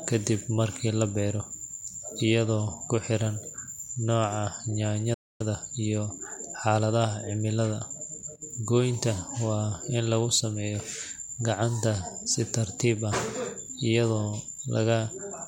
kadib markii la beero, iyadoo ku xiran nooca yaanyada iyo xaaladaha cimilada. Goynta waa in lagu sameeyaa gacanta si tartiib ah, iyadoo laga